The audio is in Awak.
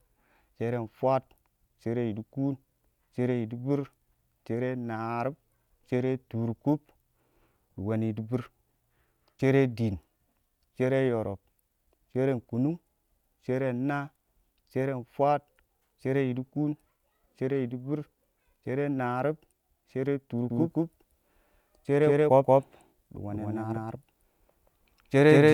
sheren fwaad, shɛrɛ yidikʊn, shɛrɛ yɪdɪbɪr, shɛrɛ narʊb, shɛrɛ tʊrkʊb, wanɛ yɪdɪbɪr, shɛrɛ dɪɪn, shɛrɛ yɔrɔb, sheren kʊnʊng, sheren naa, shɛrɛ fwaad, shɛrɛ yidikʊn, shɛrɛ yɪdɪbɪr, shɛrɛ narʊb, shɛrɛ yidikʊn, shɛrɛ yudubir, shɛrɛ narʊb, shɛrɛ tuʊkʊb, shɛrɛ yɪdɪbɪr, shɛrɛ narʊb, shɛrɛ tʊrkʊb, shɛrɛ kɔb, wanɛ narʊb, shɛrɛ